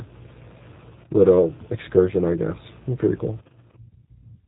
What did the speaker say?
little excursion, I guess. Pretty cool.